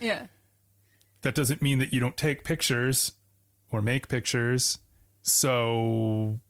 Yeah. That doesn't mean that you don't take pictures or make pictures. So,